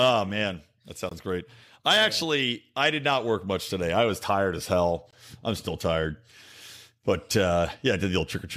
oh man, that sounds great. I yeah. actually I did not work much today. I was tired as hell. I'm still tired, but uh, yeah, I did the old trick or